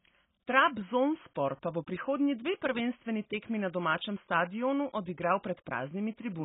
Trabzonspor pa bo prihodnji dve prvenstveni tekmi na domačem stadionu odigral pred praznimi